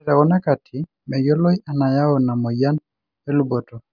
ore tekunakati meyioloi enayau ina moyian eluboto